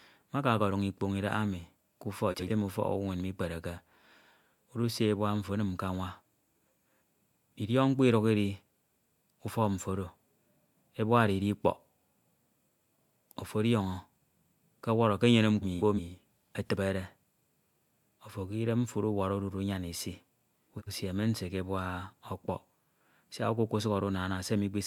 me aka ọkọduñ ikpoñ idahaemi k'ufọk itie emi ufọk owu mwen mikpereke udu si ebua mfo enim ke anwa idiọk mkpo iduk idi ufọk mfo oro ebua oro idikpọk ofo ọdiọñọ ke ọwọrọ ke enyene mkpo emi etibede ofo k'idem mfo uduwọrọ udi udunyan isi usie me nse ke ebua ọkpọk siak uka ukọsughọre unana se mikpesimke